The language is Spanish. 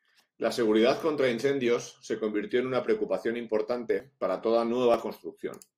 La seguridad contra incendios se convirtió en una preocupación importante para toda nueva construcción.